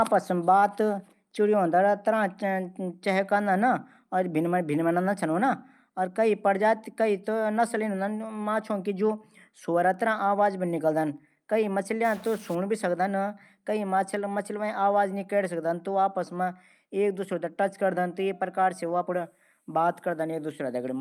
आपस मा बात करदा ऊ चखलों तरआं चुंचायट करदन। और भिन भिन भी करदन। और प्रजाति त माछो इन हूदन कि सुअर तरआं आवाज भी निकल दन। कई माछा त सूण भी सकदन। कई माछा त आवाज नी कैरी सकदन त ऊ एक दूशर थै टच करदन। त ये प्रकार से ऊ बात करदन।